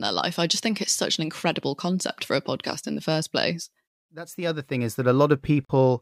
their life. I just think it's such an incredible concept for a podcast in the first place. That's the other thing is that a lot of people